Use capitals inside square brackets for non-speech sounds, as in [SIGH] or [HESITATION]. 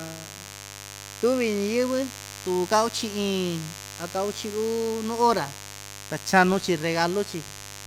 [HESITATION] tuvi ñiyɨ́vɨ́ tuu ka uchi iin a ka uchi uu nuu ora ta chanu‑chi regalu‑chi